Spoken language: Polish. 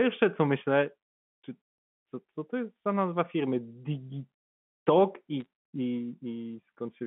pierwsze co myślę, czy, co, co to jest za nazwa firmy DigiTalk i, i, i skąd się